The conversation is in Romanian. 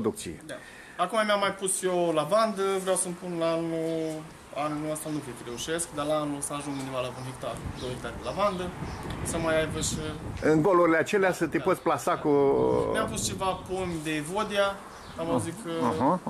producție. Da. Acum mi-am mai pus eu lavandă, vreau să-mi pun la anul, anul ăsta nu cred că reușesc, dar la anul să ajung undeva la un hectar, două hectare de lavandă, să mai aibă și... În golurile acelea să te da. poți plasa da. cu... Mi-am pus ceva pomi de evodia, am ah. auzit că uh-huh, uh-huh.